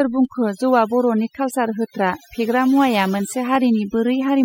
बुंखो जौवा बर'नि कालसार होत्रा फेग्रा मुवाया मोनसे हारिनि बोरै हारिमु